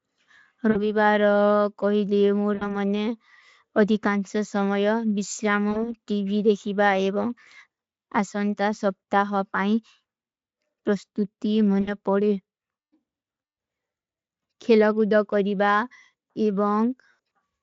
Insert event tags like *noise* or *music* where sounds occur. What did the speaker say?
ବାରା କହିଲେ ମୁରା ମନେ ଅଧିକାଂଚ ସମଯା ଵିଶ୍ଯା ମୁନ, ଟୀଵୀ ଦେଖିବା ଏବଂ ଅସଂତା ସବତା ହାପାଇଂ ପ୍ରସ୍ତୁତି ମୁନ ପରେ। *hesitation* କିଲା ଗୁଦା କାରୀ ବା, ଏବଂକ,